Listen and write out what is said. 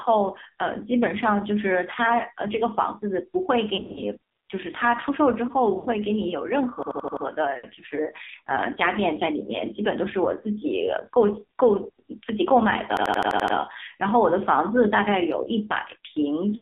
后呃，基本上就是他呃，这个房子不会给你，就是他出售之后会给你有任何的，就是呃家电在里面，基本都是我自己购购自己购买的。然后我的房子大概有一百平